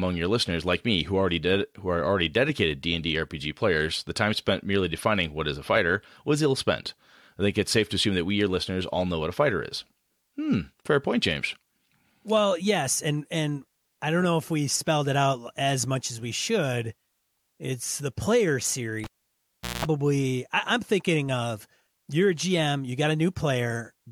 among your listeners like me who already did who are already dedicated D&D RPG players, the time spent merely defining what is a fighter was ill spent. I think it's safe to assume that we your listeners all know what a fighter is. Hmm, fair point, James. Well, yes, and and I don't know if we spelled it out as much as we should. It's the player series probably I, I'm thinking of. You're a GM, you got a new player,